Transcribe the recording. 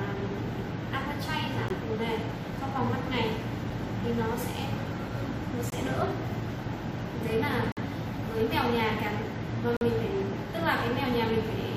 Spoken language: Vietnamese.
Atachay giảm phù nề trong vòng 5 ngày thì nó sẽ nó sẽ đỡ đấy là với mèo nhà cắn và mình phải tức là cái mèo nhà mình phải